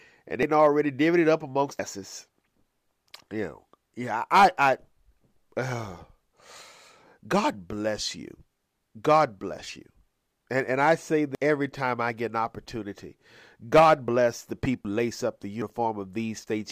and they already divvied it up amongst masses. You know, yeah, I, I. Uh, God bless you. God bless you. And, and I say this every time I get an opportunity. God bless the people lace up the uniform of these states